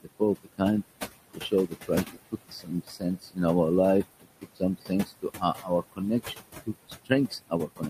the four of a kind, the shows that trying to put some sense in our life, to put some sense to our, uh, our connection, to strengthen our connection